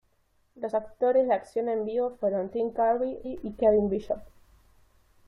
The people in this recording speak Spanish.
Los actores de acción en vivo fueron Tim Curry, Billy Connolly y Kevin Bishop.